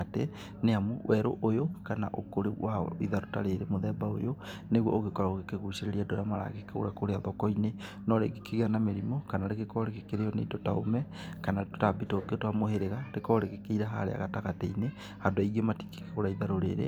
Nĩ amu, werũ ũyũ, kana ũkũri wa itharũ ta rĩrĩ mũthemba ũyũ, nĩguo ũgĩkoragwo ukĩgucĩrĩria andũ arĩa maragĩkĩgũra kuurĩa thoko-inĩ. No rĩngĩ kĩgĩa na mĩrimũ, kana rĩgĩkorwo rĩkĩrĩo nĩ indo ta ũme, kana tũtambi tũngĩ twa mũhĩrĩga, rĩkorwo rĩgĩkĩira harĩa gatagatĩ-inĩ andũ aingĩ matingĩkĩgũra itharũ rĩrĩ,